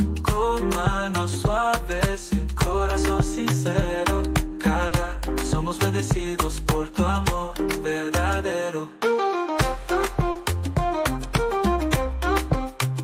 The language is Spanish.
Con manos suaves y corazón sincero, cala. Somos bendecidos